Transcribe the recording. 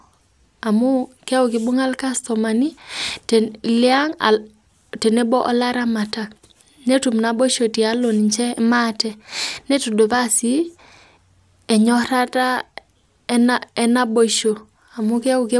Amu keeku kibung'a irkastomani, liang tenebo olaramatak. Netum naboisho tialo ninche maate. Nitudupaa si, enyorrata enaboisho. Amu keeku